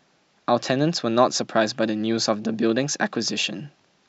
our tenants were not surprised by the news of the building's acquisition